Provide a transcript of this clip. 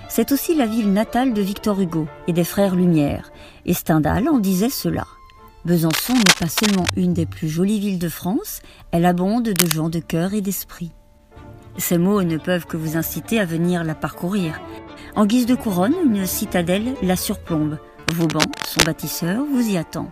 C'est aussi la ville natale de Victor Hugo et des frères Lumière, et Stendhal en disait cela. Besançon n'est pas seulement une des plus jolies villes de France, elle abonde de gens de cœur et d'esprit. Ces mots ne peuvent que vous inciter à venir la parcourir. En guise de couronne, une citadelle la surplombe. Vauban, son bâtisseur, vous y attend.